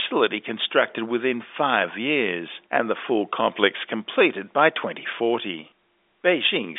facility constructed within five years and the full complex completed by 2040. Beijing